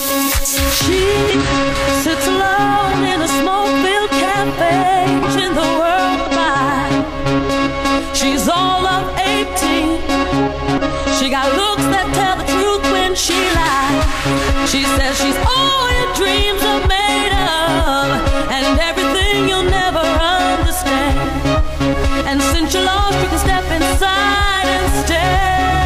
got looks that tell the truth when she lies. She says she's.